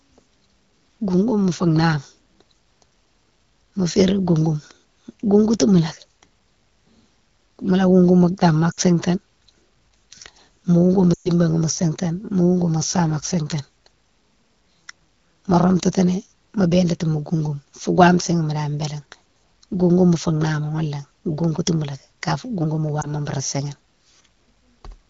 Goungouma fou nama, mo férien goungouma, goungoutou malé, mola goungou mo dama sitane, mo goungou mo djibéima mo sitane, mo goungou mo sama sitane, mo routoutini mo bédati mo goungouma fou gouwame sihima dane bélé, goungouma fou nama ghounné, goungoutouma lé ka fou goungou mo wama boura sihine.